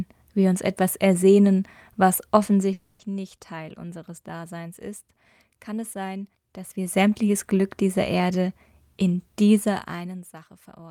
wir uns etwas ersehnen, was offensichtlich nicht Teil unseres Daseins ist, kann es sein, dass wir sämtliches Glück dieser Erde in dieser einen Sache verorten.